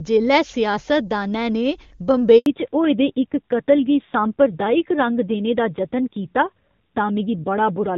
जेल्लै सियासतदानै ने बंबई च होए दे इक कत्ल गी सांप्रदायिक रंग देने दा जतन कीता तां मिगी बड़ा बुरा